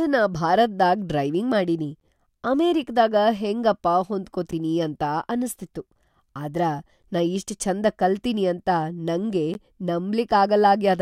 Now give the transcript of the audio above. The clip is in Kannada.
ನಾ ಭಾರತ್ದಾಗ್ ಡ್ರೈವಿಂಗ್‌ ಮಾಡಿನಿ ಅಮೆರಿಕಾದಾಗ ಹೆಂಗಪಾ ಹೊಂದ್ಕೋತಿನಿ ಅಂತ ಅನಸ್ತಿತ್ತು, ಆದ್ರ ನಾ ಇಷ್ಟ್‌ ಛಂದ ಕಲ್ತಿನಿ ಅಂತ ನಂಗೇ ನಂಬ್ಲಿಕ್ಕಾಗಲ್ಲಾಗ್ಯಾದ!